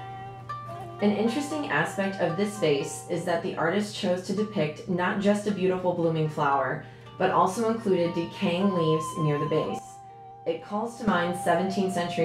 An interesting aspect of this vase is that the artist chose to depict not just a beautiful blooming flower, but also included decaying leaves near the base. It calls to mind 17th century